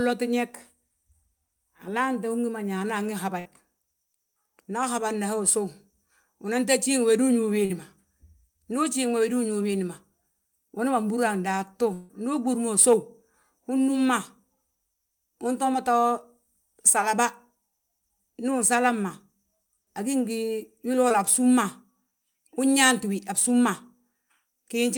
unloti ñég, alaante ugíma ñaa anan hi habad. Nda ahabadna hi asów, unan to jiiŋ wédi uñuw wiindi ma. Ndu ujiiŋ mo wédu uñuw wiindi ma, umanan ɓúr andaatu, ndu uɓúrma usów. Unúmma, utoma to salaba, ndu usalabma, agí ngi wiloola a bsúm ma. Unyaanti a bsúm ma, giinji